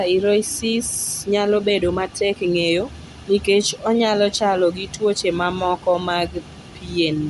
psoriasis nyalo bedo matek ng�eyo nikech onyalo chalo gi tuoche mamoko mag pien.